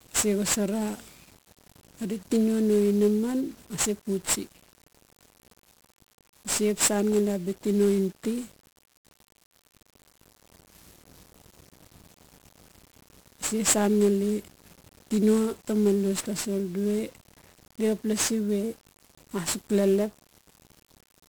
Se xosara xadi tino no inaman ase putsi dise xap san ngali abiatino in ti dise san ngali tino ta malus diwe di xap lasi we asuk lelep